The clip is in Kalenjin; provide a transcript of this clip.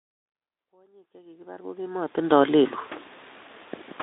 kwonyik che kikipar ko kimatindo lelut